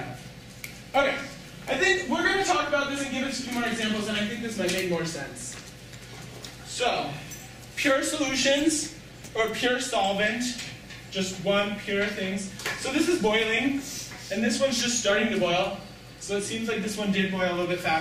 have. Okay. I think we're going to talk about this and give us a few more examples, and I think this might make more sense. So, pure solutions or pure solvent, just one pure thing. So this is boiling, and this one's just starting to boil. So it seems like this one did boil a little bit